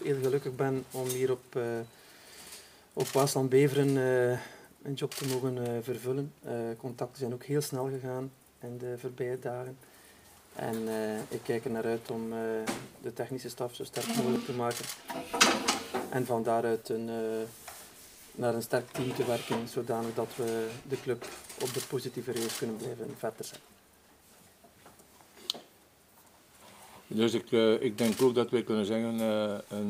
heel gelukkig ben om hier op, uh, op Waasland Beveren uh, een job te mogen vervullen. contacten zijn ook heel snel gegaan in de voorbije dagen. En ik kijk er naar uit om de technische staf zo sterk mogelijk te maken. En van daaruit een, naar een sterk team te werken, zodanig dat we de club op de positieve reis kunnen blijven verder zetten. Dus ik, eh, ik denk ook dat wij kunnen zeggen, eh, een,